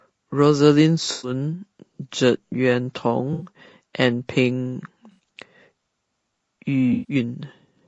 Rosaline Soon Jek Yeun Thong and Peng Yuyun